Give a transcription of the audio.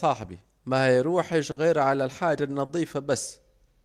صاحبي، ما هيروحش إلا على الحاجة النضيفة بس